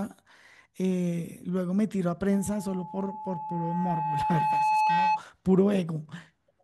eh, luego me tiro a prensa solo por, por puro morbo, la verdad, eso es como puro ego.